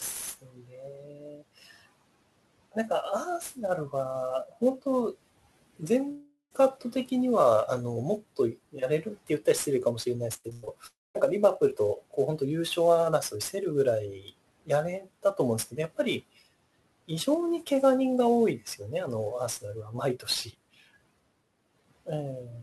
すね。なんか、アーセナルは、本当全カット的には、あの、もっとやれるって言ったら失礼かもしれないですけど、んかリバプールと、こう、本当優勝争いせるぐらいやれたと思うんですけど、やっぱり、異常に怪我人が多いですよね、あの、アーセナルは、毎年。え